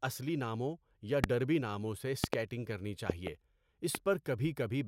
اصلی ناموں یا ڈربی ناموں سے اسکیٹنگ کرنی چاہئے، اس پر کبھی کبھی